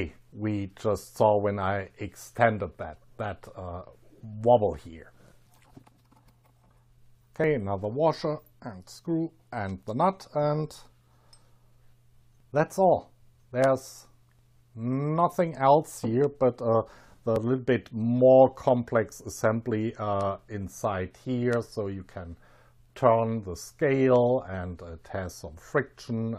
we just saw when I extended that, that uh, wobble here. Okay, another washer and screw and the nut and that's all. There's nothing else here but uh, the little bit more complex assembly uh, inside here so you can turn the scale and it uh, has some friction